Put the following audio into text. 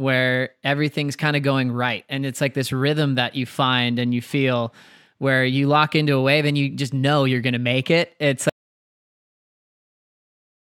where everything's kind of going right. And it's like this rhythm that you find and you feel where you lock into a wave and you just know you're going to make it. It's like